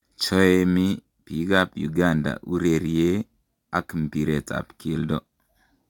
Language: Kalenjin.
Choemi biik ab Uganda urerie ak mpiret ab kelto.